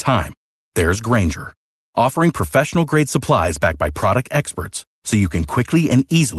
time, there's Grainger, offering professional grade supplies backed by product experts so you can quickly and easily